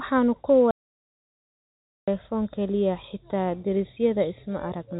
Waxaanu ku telefoon kaliya xataa derisyada isma aragno.